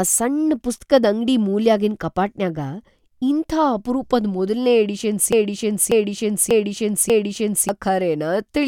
ಸಣ್‌ ಪುಸ್ತಕ್ದ್‌ ಅಂಗ್ಡಿ ಮೂಲ್ಯಾಗಿನ್‌ ಕಪಾಟನ್ಯಾಗ ಇಂಥಾ ಅಪರೂಪದ್‌ ಮೊದಲ್ನೇ ಎಡಿಷನ್‌ ಖರೇನಾ